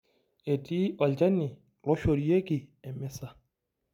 Etii olchani loshorieki emisa.